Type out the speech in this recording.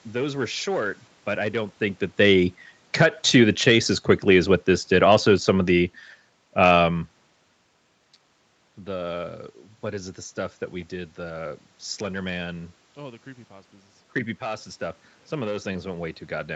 those were short but i don't think that they cut to the chase as quickly as what this did. Also, some of the um the what is it the stuff that we did the Slenderman Oh, the creepy pastas, creepy pasta stuff. Yeah. Some of those things went way too goddamn